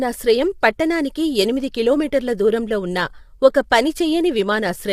విమానాశ్రయం పట్టణానికి ఎనిమిది కిలోమీటర్ల దూరంలో ఉన్న ఒక పనిచేయని విమానాశ్రయం.